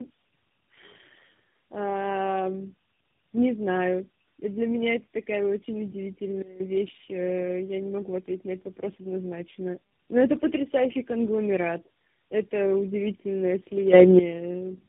Не знаю. Для меня это такая очень удивительная вещь. Э, я не могу ответить на этот вопрос однозначно. Но это потрясающий конгломерат. Это удивительное слияние э,